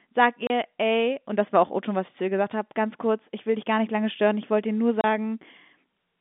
sag ihr, ey, und das war auch Otto, was ich zu ihr gesagt habe, ganz kurz, ich will dich gar nicht lange stören, ich wollte dir nur sagen,